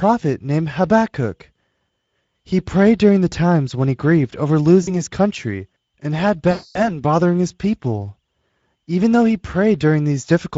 prophet named Habakkuk. He prayed during the times when he grieved over losing his country and had bad bothering his people. Even though he prayed during these difficult